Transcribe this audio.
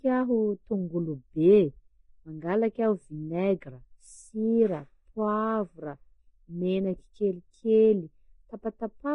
aho tongolobe, mangalaky aho vinaigra, sira, poavra, menaky kelikely; tapatapahako